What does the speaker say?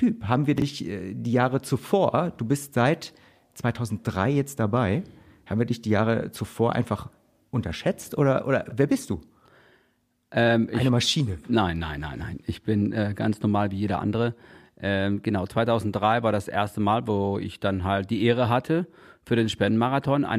Typ? Haben wir dich äh, die Jahre zuvor, du bist seit 2003 jetzt dabei, haben wir dich die Jahre zuvor einfach unterschätzt oder, oder wer bist du? Ähm, Eine ich, Maschine. Nein, nein, nein, nein. Ich bin äh, ganz normal wie jeder andere. Ähm, genau, 2003 war das erste Mal, wo ich dann halt die Ehre hatte, für den Spendenmarathon eine